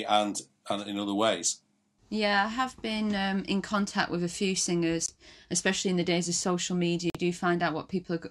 and, and in other ways yeah, I have been um, in contact with a few singers, especially in the days of social media. You do find out what people are